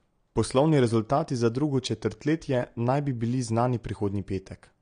Poslovni rezultati za drugo četrtletje naj bi bili znani prihodnji petek.